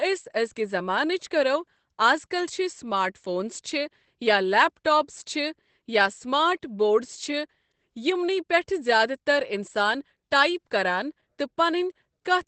أسۍ ازکہِ زمانٕچ کرو از کل چھِ سمارٹ فونز چھِ یا لیپ ٹاپٕز چھِ یا سمارٹ بوڑز چھِ یِمنے پٮ۪ٹھہٕ زیادٕ تر انسان ٹایپ کران تہٕ پنٕنۍ کتھہٕ